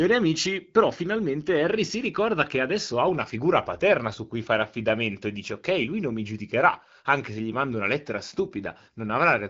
amici, però finalmente Harry si ricorda che adesso ha una figura paterna su cui fare affidamento e dice ok, lui non mi giudicherà, anche se gli mando una lettera stupida, non avrà